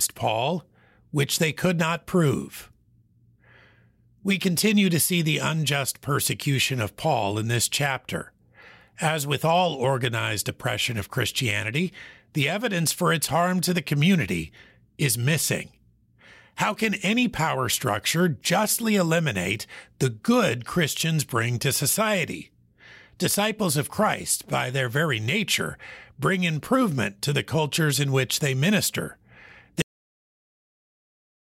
Paul, which they could not prove. We continue to see the unjust persecution of Paul in this chapter. As with all organized oppression of Christianity, the evidence for its harm to the community is missing. How can any power structure justly eliminate the good Christians bring to society? Disciples of Christ, by their very nature, bring improvement to the cultures in which they minister.